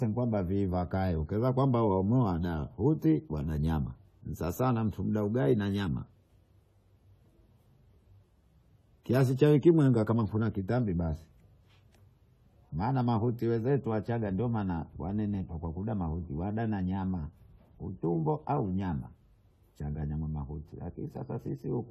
kwamba vaivakae ukawezakwamba waomoa uti wananyama sawasawa mtundaudai na nyama kihasi cha ukimwenga kama kunakitambi basi maana mahuti wenzetu wachaga ndiomana wanenepa kuda mahuti wadana nyama utumbo au nyama uchanganyamahuti lakini sasa sisi huku